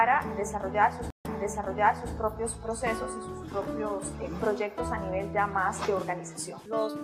para desarrollar sus propios procesos y sus propios proyectos a nivel ya más de organización. Los